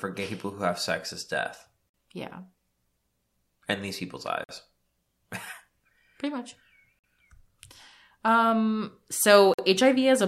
for gay people who have sex is death. Yeah. In these people's eyes. Pretty much. Um, so HIV is a